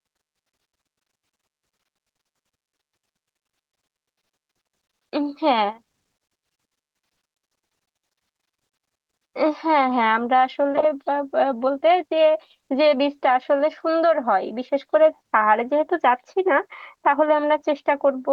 উম, হ্যাঁ এ হ্যাঁ হ্যাঁ আমরা আসলে বা- বা- বলতে যে যে বীজটা আসলে সুন্দর হয় বিশেষ করে পাহাড়ে যেহেতু যাচ্ছি না তাহলে আমরা চেষ্টা করব